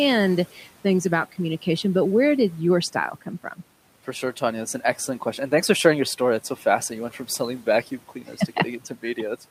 things about communication but where did your style come from for sure, Tanya. That's an excellent question. And thanks for sharing your story. That's so fascinating. You went from selling vacuum cleaners to getting into media. That's,